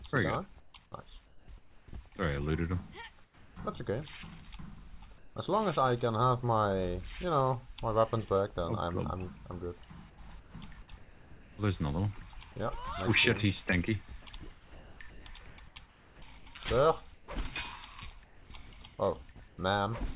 Very good. Nice. Sorry, I looted him. That's okay. As long as I can have my, you know, my weapons back, then oh, I'm, cool. I'm, I'm good. Well, oh, there's another one. Yeah. Nice oh shit, he's stinky. Sir. Oh, ma'am.